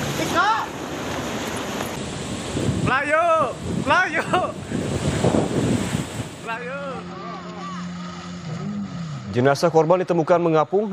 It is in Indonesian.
Melayu! Melayu! Jenazah korban ditemukan mengapung